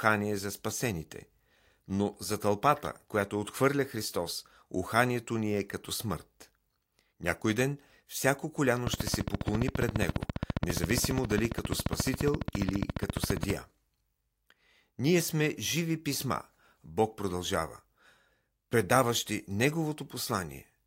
ухание за спасените. Но за тълпата, която отхвърля Христос, уханието ни е като смърт. Някой ден всяко коляно ще се поклони пред Него, независимо дали като Спасител или като съдия. Ние сме живи писма, Бог продължава, предаващи Неговото послание.